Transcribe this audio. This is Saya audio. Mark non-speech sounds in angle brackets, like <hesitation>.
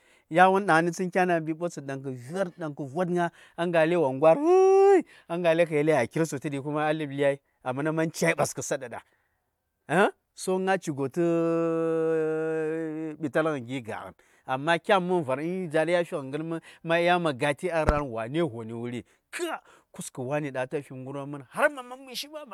ya:won dangni tsən kya:na mɓi ɓoptsə dan kə vot ŋa:, ngəlai wo gwa:r <unintelligible> ya:ŋa:lai kəa yel a kir sutudi a ləb lyai wo man cai ɓaskə saɗɗaɗa <hesitation> to ŋa: ci gwos tə <hesitation> tə ɓitalgən kə vyagən, amma kyan mən-var, za:r ya fi gh gən mən, ma ɗya ca: gi a ra: wa:ne voni wuri, <unintelligible> wa:ni dang a ta fin ngirwon mən, hàr mha mhan məshi la: